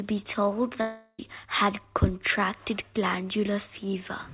be told that she had contracted glandular fever